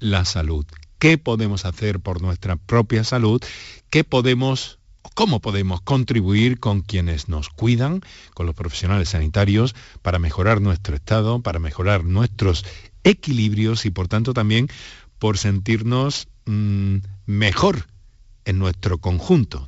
la salud. ¿Qué podemos hacer por nuestra propia salud? ¿Qué podemos cómo podemos contribuir con quienes nos cuidan, con los profesionales sanitarios, para mejorar nuestro estado, para mejorar nuestros equilibrios y por tanto también por sentirnos mm, mejor en nuestro conjunto,